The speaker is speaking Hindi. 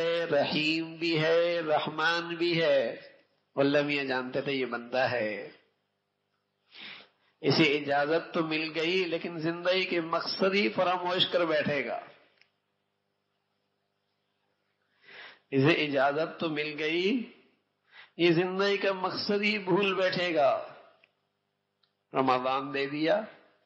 रहीम भी है रहमान भी है वल्लभ मियाँ जानते थे ये बंदा है इसे इजाजत तो मिल गई लेकिन जिंदगी के मकसद ही फरामोश कर बैठेगा इसे इजाजत तो मिल गई ये जिंदगी का मकसद ही भूल बैठेगा रमादान दे दिया